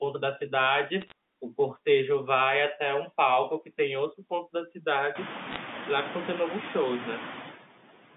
ponto da cidade, o cortejo vai até um palco que tem outro ponto da cidade, e lá ficam tendo alguns shows, né?